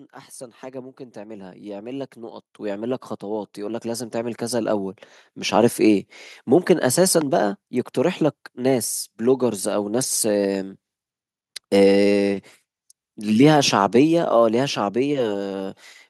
أحسن حاجة ممكن تعملها يعمل لك نقط ويعمل لك خطوات يقول لك لازم تعمل كذا الأول مش عارف إيه ممكن أساسا بقى يقترح لك ناس بلوجرز أو ناس آم، آه، ليها شعبية اه ليها شعبية آه،